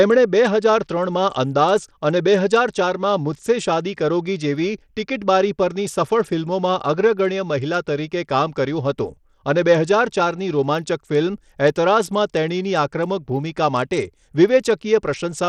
તેમણે બે હજાર ત્રણમાં 'અંદાઝ' અને બે હજાર ચારમાં 'મુઝસે શાદી કરોગી' જેવી ટીકીટ બારી પરની સફળ ફિલ્મોમાં અગ્રગણ્ય મહિલા તરીકે કામ કર્યું હતું અને બે હજાર ચારની રોમાંચક ફિલ્મ ઐતરાઝમાં તેણીની આક્રમક ભૂમિકા માટે વિવેચકીય પ્રશંસા